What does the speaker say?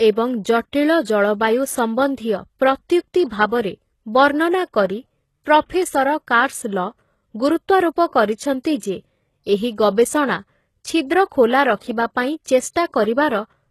ଏବଂ ଜଟିଳ ଜଳବାୟୁ ସମ୍ବନ୍ଧୀୟ ପ୍ରତ୍ୟୁକ୍ତି ଭାବରେ ବର୍ଣ୍ଣନା କରି, ପ୍ରଫେସର କାର୍ସ୍‌ଲ, ଗୁରୁତ୍ୱାରୋପ କରିଛନ୍ତି ଯେ ଏହି ଗବେଷଣା ଛିଦ୍ର ଖୋଲା ରଖିବା ପାଇଁ ଚେଷ୍ଟା କରିବାର